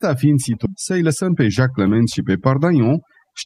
fiind situația, să îi lăsăm pe Jacques Clement și pe Pardagnon,